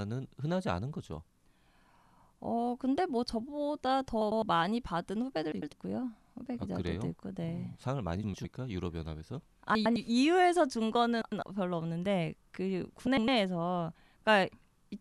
흔하지 않은 거죠. 어 근데 뭐 저보다 더 많이 받은 후배들도 있고요. 후배 아, 기자들도 아, 있고, 네. 음, 상을 많이 줍니까 유럽연합에서? 아니 EU에서 준 거는 별로 없는데 그 국내에서 그러니까